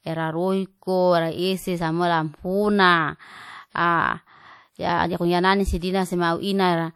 era roiko era isi samua lam funa. ya nani si dinasi semau inara.